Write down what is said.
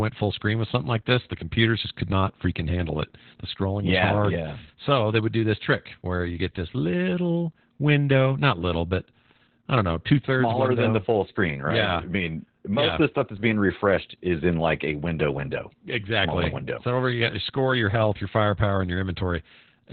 went full screen with something like this, the computers just could not freaking handle it. The scrolling was yeah, hard. Yeah. So they would do this trick where you get this little window, not little, but I don't know, two thirds smaller window. than the full screen, right? Yeah. I mean, most yeah. of the stuff that's being refreshed is in like a window window. Exactly. Window. So over you got your score, your health, your firepower, and your inventory